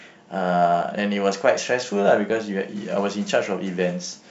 uh and it was quite stressful lah because you had it I was in charge of events